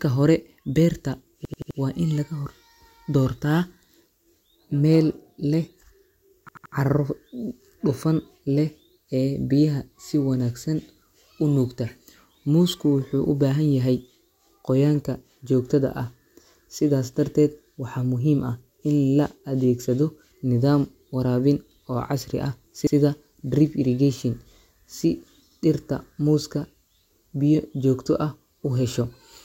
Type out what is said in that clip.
hore, beerta waa in laga doortaa meel leh carro dufan leh oo biyaha si wanaagsan u nuugta. Muusku wuxuu u baahan yahay qoyaanka joogtada ah, sidaas darteed waxaa muhiim ah in la adeegsado nidaam waraabin oo casri ah sida drip irrigation, si dhirta muuska biyo joogto ah u hesho.